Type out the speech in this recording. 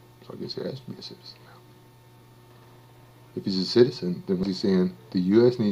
So I guess he has to be a citizen. If he's a citizen, then he saying the U.S. needs